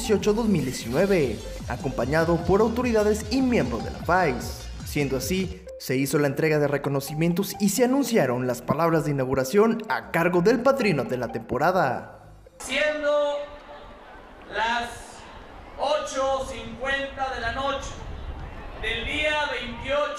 2018-2019, acompañado por autoridades y miembros de la FAIS. Siendo así, se hizo la entrega de reconocimientos y se anunciaron las palabras de inauguración a cargo del padrino de la temporada. Siendo las 8.50 de la noche del día 28